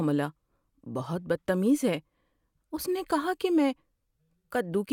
عملہ بہت بدتمیز ہے۔ اس نے کہا کہ میں کدو